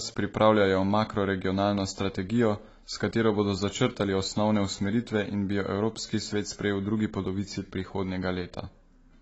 pripravljajo makroregionalno strategijo, s katero bodo začrtali osnovne usmeritve in bi jo Evropski svet sprejel v drugi polovici prihodnjega leta.